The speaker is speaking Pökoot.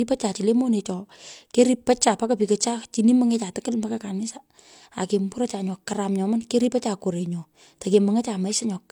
chu le monecho, keripo cha mpaka pikocha chini mongecha tukwul, ake mburocho nyo karam nyoman, keripo cha korenyo tokemony’ocha maisha nyo